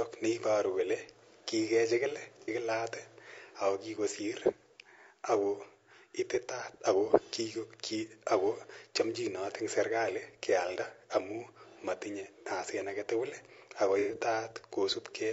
ne iparu kole kikechikil i, chikilat, ako kikosir ako ititaat ako chamchinot eng' serkali kealda amu matinye asen age tugul ako ititaat kosupgei